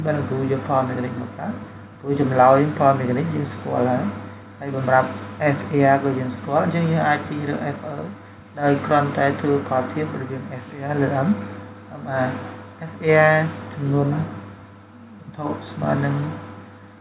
បានគ្រូយកផលមេកានិកមកប្រើព្រោះចម្លើយផលមេកានិកយើងស្គាល់ហើយហើយបំរាប់ FER ក៏យើងស្គាល់អញ្ចឹងយើងអាចទាញរើ FE ដោយគ្រាន់តែធ្វើផលធៀបរវាង FER លើ M MR FER ចំនួនថោកស្មើនឹង